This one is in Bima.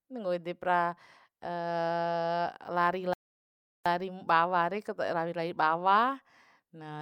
ngo ede pra lari larim bawa re ka to lari rai bawa na